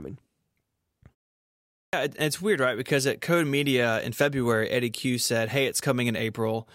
coming. Yeah, it, it's weird, right? Because at Code Media in February, Eddy Cue said, "Hey, it's coming in April."